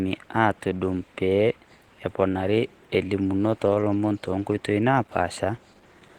aatudum pee eponari elimunot oolomon too Nkoitoi napaasha